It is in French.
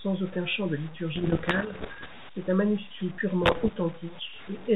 Sans aucun chant de liturgie locale, c'est un manuscrit purement authentique et